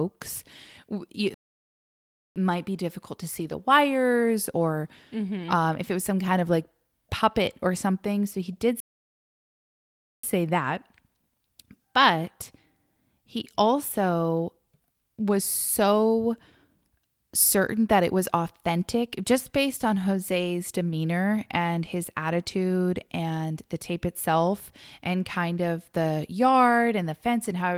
hoax it might be difficult to see the wires or mm-hmm. um, if it was some kind of like puppet or something so he did say that but he also was so certain that it was authentic just based on Jose's demeanor and his attitude and the tape itself and kind of the yard and the fence and how